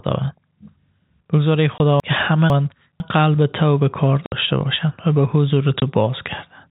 خداوند بگذاری خداوند که همه قلب تو به کار داشته باشند و به حضور تو باز کردن